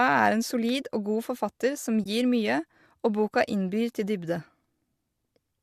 er en solid og god forfatter som gir mye, og boka innbyr til dybde.